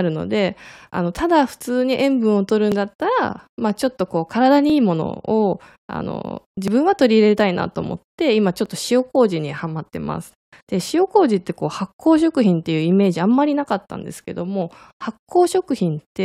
るのであのただ普通に塩分を取るんだったら、まあ、ちょっとこう体にいいものをあの自分は取り入れたいなと思って今ちょっと塩麹にはまってます。で塩麹ってこう発酵食品っていうイメージあんまりなかったんですけども発酵食品っ